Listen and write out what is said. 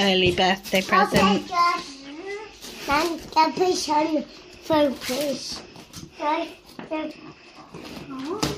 early birthday present. I, I